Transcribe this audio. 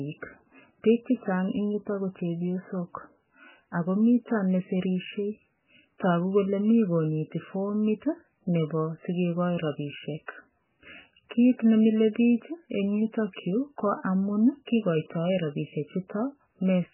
bik ,bik chechang en yuto ako miten nesirishe toku kole mii konyit formit nebo sikekoi rabishek kit nemile bik en yutok yuu ko amun kikoitoen raishek chutok